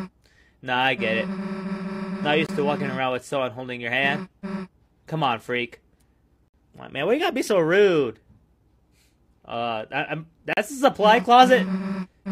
Nah, I get it. Not used to walking around with someone holding your hand. Come on, freak man, why you gotta be so rude? Uh, I, that's a supply closet.